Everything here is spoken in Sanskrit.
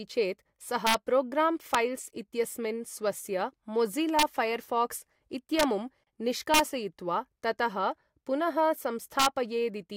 चेत् सः 'प्रोग्राम् फैल्स्' इत्यस्मिन् स्वस्य मोझिला फायर्फोक्स् इत्यमुं निष्कासयित्वा, ततः पुनः संस्थापयेदिति